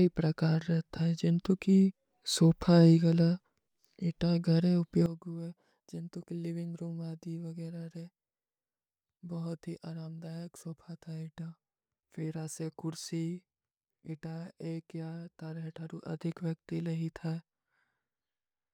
କଈ ପ୍ରାକାର ରହତା ହୈ, ଜିନ୍ତୋ କୀ ସୋଫା ହୀ ଗଲା, ଇତା ଘରେ ଉପ୍ଯୋଗ ହୁଏ, ଜିନ୍ତୋ କୀ ଲିଵିଂଗ ରୂମ ଆଦୀ ଵଗେରା ରହେ, ବହୁତୀ ଅରାମଦାଯକ ସୋଫା ଥା ଇତା। ଫିର ଆସେ କୁରସୀ, ଇତା ଏକ ଯା ତାରେ ହୈ ଥାରୂ ଅଧିକ ଵ୍ଯକ୍ତି ଲେ ହୀ ଥା।